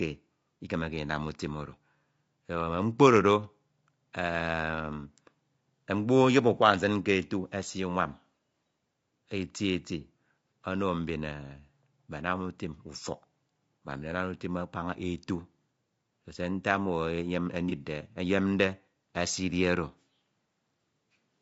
e, Ikemeke ndinam utim oro so mme mkpo oro do mme mkpo uyibi ukwa oro nsin ke etu anwam eti eti ono mbin e mme anam utim ufọk ma mbin anamde ufim abaña etu se ntak mmo enyemde eneede enyemde esi di ori.